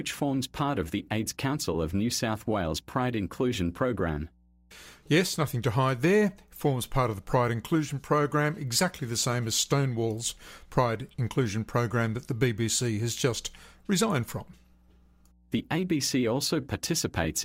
forms part of the AIDS Council of New South Wales Pride Inclusion Program. Yes, nothing to hide there. Forms part of the Pride Inclusion Program, exactly the same as Stonewall's Pride Inclusion Program that the BBC has just resigned from. The ABC also participates